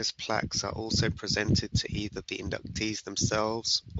plaques are also presented to either the inductees themselves